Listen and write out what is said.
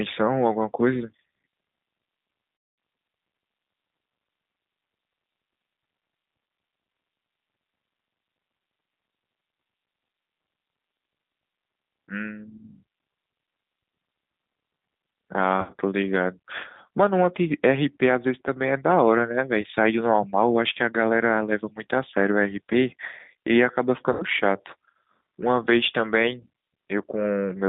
suspensão ou alguma coisa? Hum, ah, tô ligado. Mano, um anti P às vezes também é da hora, né, velho? Sair do normal, eu acho que a galera leva muito a sério o R P e acaba ficando chato. Uma vez também, eu com meus